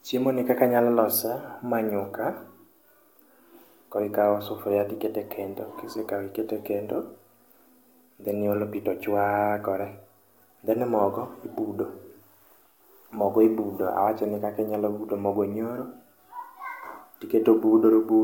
Chiemo ni kakanyalo lose, ma nyuka. Korikawo sufria tikete kendo, kisekawo ikete kendo, then iole pi to chwakore. Then e mogo ibudo, mogo ibudo awacho ni kakinyalo budo mogo nyoro. Tiketo obudore obudore